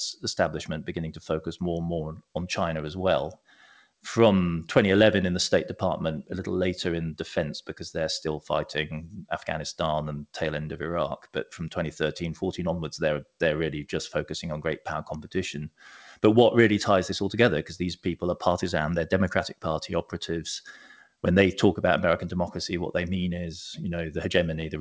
establishment beginning to focus more and more on China as well. From 2011 in the State Department, a little later in defense because they're still fighting Afghanistan and tail end of Iraq. But from 2013 14 onwards, they're, they're really just focusing on great power competition. But what really ties this all together, because these people are partisan, they're Democratic Party operatives. When they talk about American democracy, what they mean is, you know, the hegemony, the